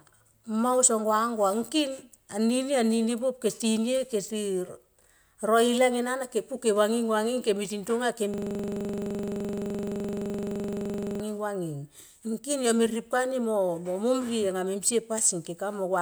gua ngkin anini, anini buop ke tinie ke ti ro iteng ena na ke vanging vanging kem mi tin tonga kem vanging, vanging ngkin yo me repkani mo mom rie ang me msie pasing ke ka mui mo gua